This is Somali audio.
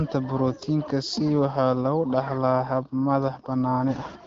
borotiinka C waxaa lagu dhaxlaa hab madax-bannaani ah.